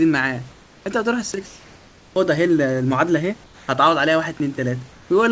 معاه انت بتروح السكشن خد اهي ال- المعادله اهي هتعوض عليها واحد اتنين تلاته ويقول